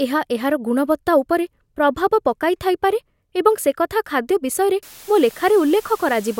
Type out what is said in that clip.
ଏହା ଏହାର ଗୁଣବତ୍ତା ଉପରେ ପ୍ରଭାବ ପକାଇଥାଇପାରେ ଏବଂ ସେକଥା ଖାଦ୍ୟ ବିଷୟରେ ମୋ ଲେଖାରେ ଉଲ୍ଲେଖ କରାଯିବ।